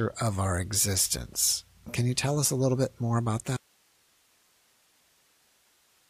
of our existence. Can you tell us a little bit more about that?